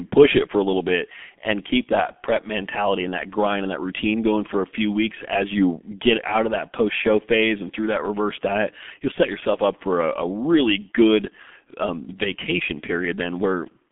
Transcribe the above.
push it for a little bit and keep that prep mentality and that grind and that routine going for a few weeks as you get out of that post show phase and through that reverse diet, you'll set yourself up for a, a really good um, vacation period then where